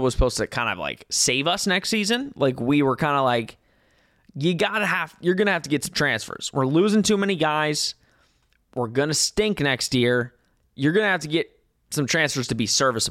was supposed to kind of like save us next season. Like, we were kind of like, you gotta have you're gonna have to get some transfers. We're losing too many guys. We're gonna stink next year. You're gonna have to get some transfers to be serviceable.